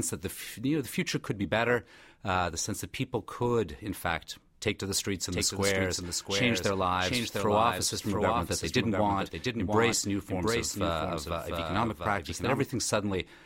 that the, you know, the future could be better, uh, the sense that people could, in fact, take to the streets and the squares, change their lives, throw off a system of government that they didn't want, embrace new forms of, uh, of, uh, of economic practice, that everything's suddenly